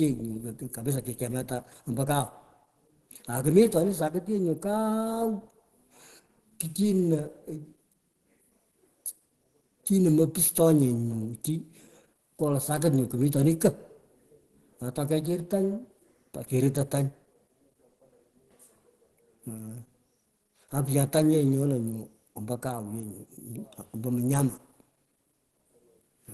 nyuu kapisa kikemata ombo kau. Akumitoni sakit ye nyuu kauu kuchino chino mopustonye nye nyuu chi kwoloi sakit nyu kumitoni ko. ata kechir tany, kerito tany. aai. Afya tany yee nyu nyona nyu ombo kau, aku ombo mnyama,